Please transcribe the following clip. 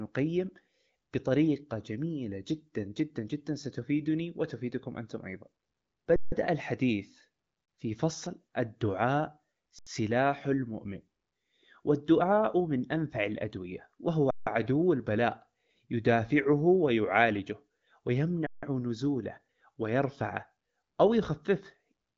القيم بطريقة جميلة جدا جدا جدا ستفيدني وتفيدكم أنتم أيضا بدأ الحديث في فصل الدعاء سلاح المؤمن والدعاء من أنفع الأدوية وهو عدو البلاء يدافعه ويعالجه ويمنع نزوله ويرفعه أو يخففه